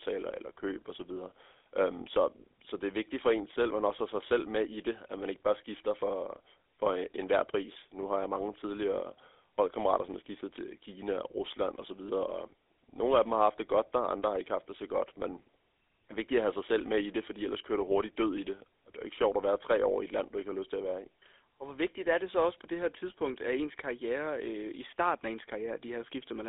eller køb osv. Så, uh, så, så det er vigtigt for en selv, men også sig selv med i det, at man ikke bare skifter for, for enhver pris. Nu har jeg mange tidligere holdkammerater, som er skiftet til Kina, Rusland osv., og, og nogle af dem har haft det godt der, andre har ikke haft det så godt, men det er vigtigt at have sig selv med i det, fordi ellers kører du hurtigt død i det. Og det er jo ikke sjovt at være tre år i et land, du ikke har lyst til at være i. Og hvor vigtigt er det så også på det her tidspunkt af ens karriere, øh, i starten af ens karriere, de her skifter, man